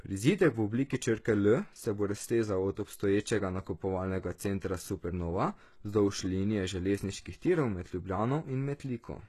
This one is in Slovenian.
Prizidek v obliki črke L se bo raztezal od obstoječega nakupovalnega centra Supernova vzdolž linije železniških tirov med Ljubljano in Metliko.